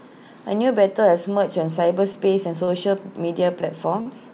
A new battle has emerged on cyberspace and social media platforms